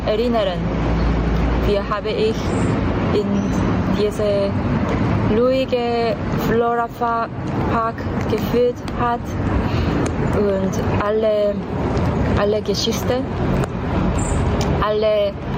erinnern, wie habe ich in diese ruhige Flora Park geführt hat und alle, alle Geschichte, alle